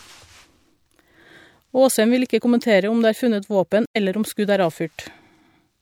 Aasheim vil ikke kommentere om det er funnet våpen eller om skudd er avfyrt.